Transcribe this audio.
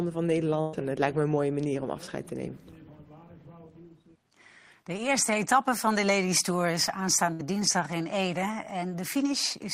ronde van Nederland. En het lijkt me een mooie manier om afscheid te nemen. De eerste etappe van de Ladies Tour is aanstaande dinsdag in Ede. En de finish is